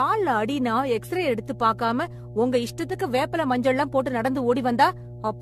கால்ல அடின்னா, எக்ஸ்ரே எடுத்து பாக்காம, உங்க இஷ்டத்துக்கு வேப்பில மஞ்சள்ளாம் போட்டு நடந்து ஓடி வந்தா....